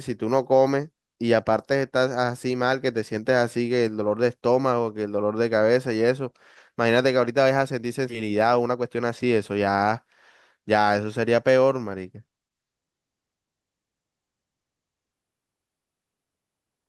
si tú no comes y aparte estás así mal, que te sientes así, que el dolor de estómago, que el dolor de cabeza y eso, imagínate que ahorita vas a sentir sensaciones debilidad o una cuestión así, eso ya. Ya, eso sería peor, marica.